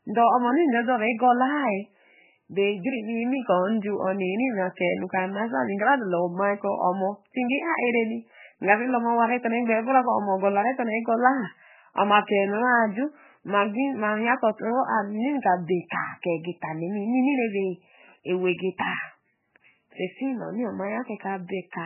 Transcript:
ndor omoni ndora ɛgola-ɛh be ju-ɛh loi me kɔ̃ nju onini ma akaanu ka naasa be kra dala omai-ɛh kɔ̃ owamo ti ngi ‘aẽ ar-ɛh nga si lama owa re ton-ɛh ɛgbaa ɛbo-ɛh kɔ̃ wa mo ogola re ton-ɛh be agola owa mo aka ɛnu reb ju ma gbi ma yaa kɔ̃ thro out nnene ka be akaa kaa gita nee mi nnene rebe ɛro agita oso ɛsii none-ɛh ma yah kɔ̃ ɛka be